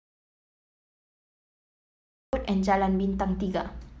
Road and Jalan Bintang Tiga